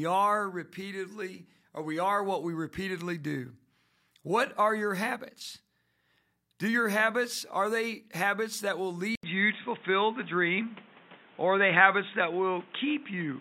are repeatedly, or we are what we repeatedly do. What are your habits? Do your habits, are they habits that will lead you to fulfill the dream, or are they habits that will keep you